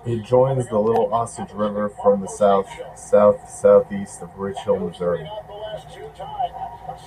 It joins the Little Osage River from the south, south-southeast of Rich Hill, Missouri.